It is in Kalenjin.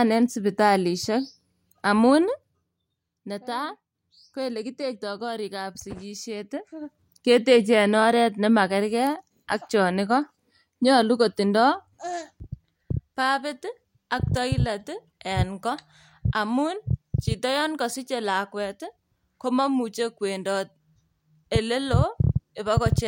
en sipitalisiek amun ii netai koelekitekto korikab sikisiet ii keteche en oret nemakerkei ak chon iko, nyolu kotindo babit ii ak toilet ii en koo. Amun ii chito yon kosiche lakwet ii komomuche kwendot elelo ibakocheng'